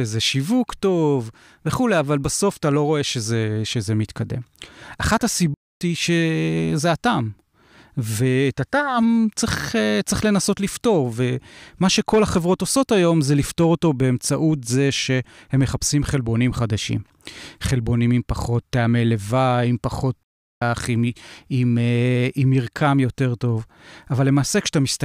לזה שיווק טוב וכולי, אבל בסוף אתה לא רואה שזה, שזה מתקדם. אחת הסיבות היא שזה הטעם. ואת הטעם צריך, אה, צריך לנסות לפתור, ומה שכל החברות עושות היום זה לפתור אותו באמצעות זה שהם מחפשים חלבונים חדשים. חלבונים עם פחות טעמי לוואי, עם פחות ריח, עם, עם, עם, אה, עם מרקם יותר טוב. אבל למעשה כשאתה מסתכל